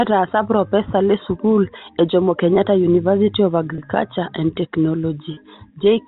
netasa propesa lesukul e jomo kenyatta University of Agriculture and Technology(JKUAT).